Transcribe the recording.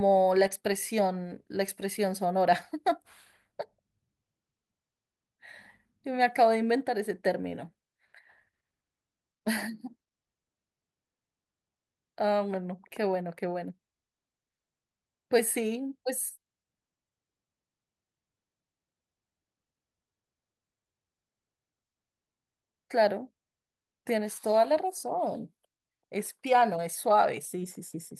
Como la expresión, la expresión sonora. Yo me acabo de inventar ese término. Ah, bueno, qué bueno, qué bueno. Pues sí, pues claro. Tienes toda la razón. Es piano, es suave. Sí, sí, sí, sí,